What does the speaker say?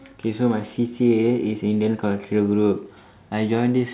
okay so my C_C_A is Indian cultural group I join this